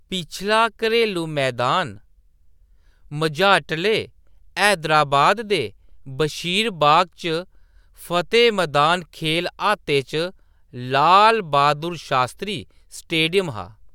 पिछला घरेलू मैदान मझाटले हैदराबाद दे बशीरबाग च फतेह मदान खेल अहाते च लाल बहादुर शास्त्री स्टेडियम हा।